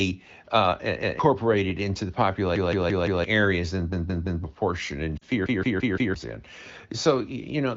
uh, incorporated into the population in certain areas and blown out of proportion and fear factor comes in so you know